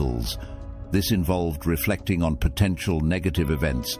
evils. This involved reflecting on potential negative events,